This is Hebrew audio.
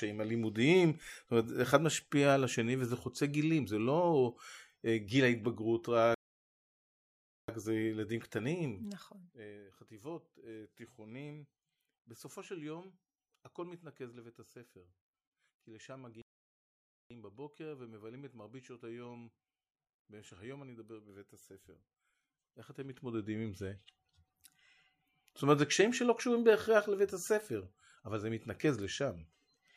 הקשיים הלימודיים, זאת אומרת, אחד משפיע על השני וזה חוצה גילים, זה לא אה, גיל ההתבגרות רק, זה ילדים קטנים, נכון. אה, חטיבות, תיכונים. בסופו של יום, הכל מתנקז לבית הספר. כי לשם מגיעים בבוקר ומבלים את מרבית שעות היום במשך היום אני אדבר בבית הספר. איך אתם מתמודדים עם זה? זאת אומרת, זה קשיים שלא קשורים בהכרח לבית הספר, אבל זה מתנקז לשם.